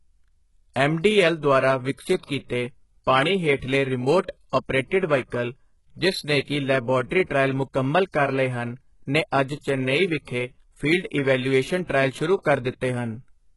MDL ਦੁਆਰਾ ਵਿਕਸਿਤ ਕੀਤੇ ਪਾਣੀ ਹੇਠਲੇ ਰਿਮੋਟ ਆਪ੍ਰੇਟਿਡ ਵ੍ਹੀਕਲ, ਜਿਸ ਨੇ ਕਿ ਲੈਬਾਰਟਰੀ ਟ੍ਰਾਇਲ ਮੁਕੰਮਲ ਕਰ ਲਏ ਹਨ, ਨੇ ਅੱਜ ਚੇਨਈ ਵਿਖੇ ਫੀਲਡ ਇਵੈਲੂਯੇਸ਼ਨ ਟ੍ਰਾਇਲ ਸ਼ੁਰੂ ਕਰ ਦਿੱਤੇ ਹਨ।